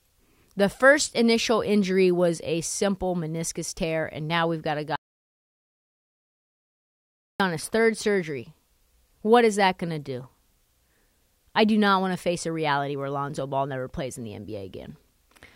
the first initial injury was a simple meniscus tear, and now we've got a guy on his third surgery. What is that going to do? I do not want to face a reality where Lonzo Ball never plays in the NBA again.